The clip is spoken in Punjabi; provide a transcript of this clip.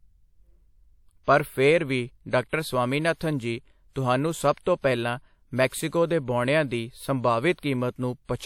ਪਰ ਫਿਰ ਵੀ, ਡਾ. ਸਵਾਮੀਨਾਥਨ ਜੀ, ਤੁਹਾਨੂੰ ਸਭ ਤੋਂ ਪਹਿਲਾਂ ਮੈਕਸੀਕੋ ਦੇ ਬੌਣਿਆਂ ਦੀ ਸੰਭਾਵਿਤ ਕੀਮਤ ਨੂੰ